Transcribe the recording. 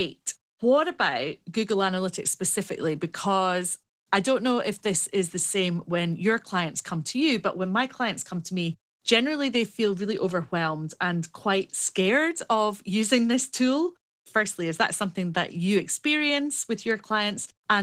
What about Google Analytics specifically? Because I don't know if this is the same when your clients come to you, but when my clients come to me, generally they feel really overwhelmed and quite scared of using this tool. Firstly, is that something that you experience with your clients? And